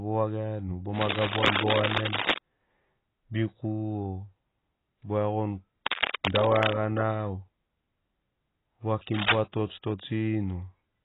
bovagiani o boma gabuani bo ganiani biku o bo iagoni kone gana o bo a toch tochini o